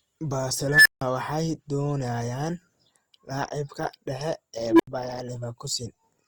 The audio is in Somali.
Barcelona waxay doonayaan laacibka dhexe ee Bayer Leverkusen